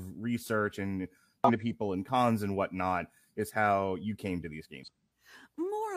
research and to people and cons and whatnot, is how you came to these games. More